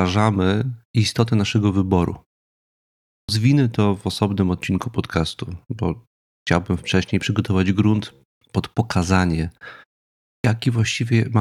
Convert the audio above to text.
rozważamy istotę naszego wyboru. Rozwinę to w osobnym odcinku podcastu, bo chciałbym wcześniej przygotować grunt pod pokazanie, jaki właściwie